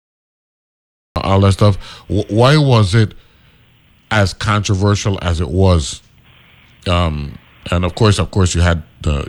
uh, all that stuff. W- why was it as controversial as it was? Um, and of course, of course, you had